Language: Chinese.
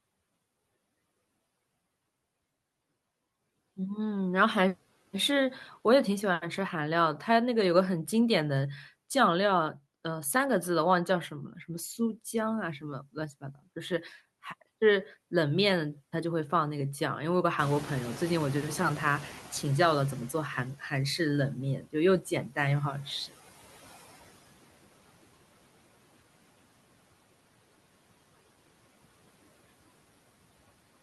嗯，然后韩是我也挺喜欢吃韩料的，它那个有个很经典的酱料，呃，三个字的忘记叫什么了，什么苏姜啊，什么乱七八糟，就是还是冷面它就会放那个酱。因为我有个韩国朋友，最近我就向他请教了怎么做韩韩式冷面，就又简单又好吃。